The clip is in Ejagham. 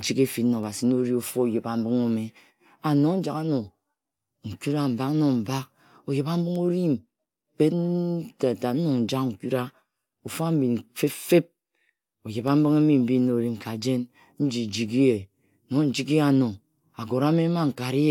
nsigha efin na obasi na ori ofu oyebha mbing ome. And nong njak ano nkura mbak. nnog mbak oyabhambinghe osim kping ta-ta nnog njak nkura. Ofu abhi feb-feb oyebhmabinghe mbi mbi na osim ka jen, nji jigi ye nong njigi ye ano, agore ame mma nkani-ye.